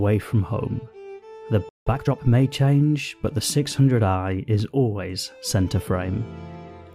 away from home. The backdrop may change, but the 600i is always centre frame.